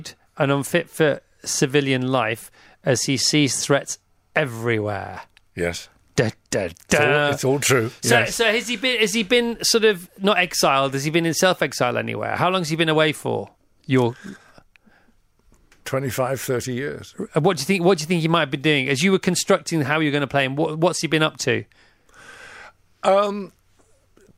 and unfit for civilian life as he sees threats everywhere. Yes. Da, da, da. It's, all, it's, all, true. So, yes. so has he been? Has he been sort of not exiled? Has he been in self-exile anywhere? How long has he been away for? Your 25, 30 years. What do you think? What do you think he might have been doing as you were constructing how you're going to play him? What, what's he been up to? Um,